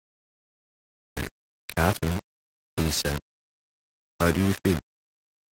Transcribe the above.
— Catherine,” he said, “how do you feel?”